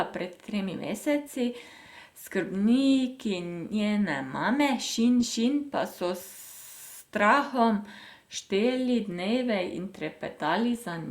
pred tremi meseci, skrbniki njene mame Šin Šin pa so s strahom šteli dneve in trepetali za